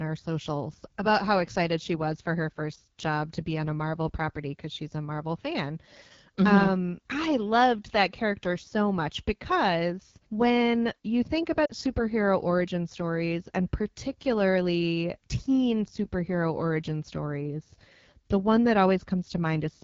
our socials about how excited she was for her first job to be on a Marvel property because she's a Marvel fan. Mm-hmm. Um, I loved that character so much because when you think about superhero origin stories and particularly teen superhero origin stories, the one that always comes to mind is